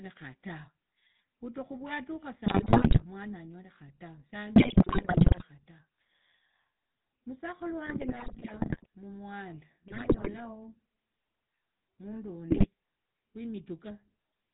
anyolekha tawe vutukhu rwadukha samoja mwana anyolekha tawe saa mbili mwana angolekha tawe musakhu wanje nazia mumuhanda nanyoloo mundu wundi wimituka